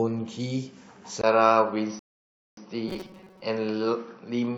Boon Kwee Sarah Winstedt and Lim